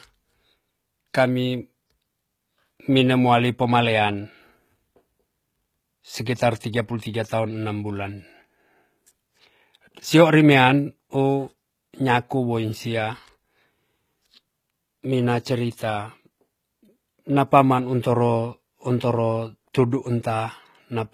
kami minemuali pomalean sekitar tiga puluh tiga tahun enam bulan sio rimean u nyaku woi siamina cerita napaman untoro- untoro tudu entah napa